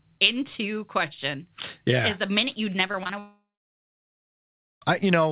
into question, yeah. is the minute you'd never want to I, you know,